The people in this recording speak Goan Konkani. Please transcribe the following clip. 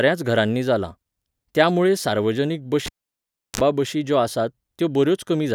बऱ्याच घरांनी जालां. त्यामुळें सार्वजनीक बशी बशी ज्यो आसात, त्यो बऱ्योच कमी